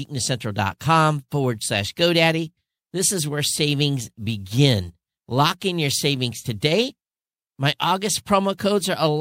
geeknewscentral.com forward slash GoDaddy. This is where savings begin. Lock in your savings today. My August promo codes are